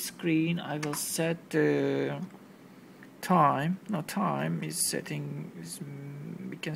screen I will set the uh, time now time is setting is, mm, we can